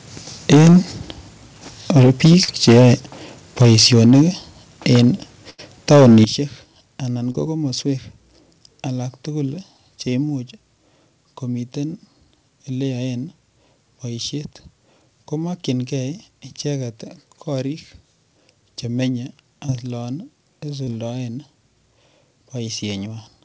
En biik cheyoei boishonik en taonishek anan ko komoswek alak tukul cheimuch komiten oleyoen boishet komokchingei icheget korik chemenyei olon isuldaen boishenywai